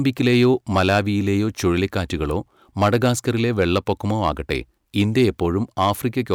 മൊസാംബിക്കിലെയോ മലാവിയിലെയോ ചുഴലിക്കാറ്റുകളോ മഡഗാസ്കറിലെ വെള്ളപ്പൊക്കമോ ആകട്ടെ, ഇന്ത്യ എപ്പോഴും ആഫ്രിക്കയ്ക്കൊപ്പം